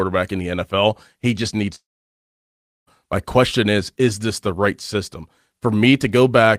quarterback in the NFL. He just needs My question is is this the right system? For me to go back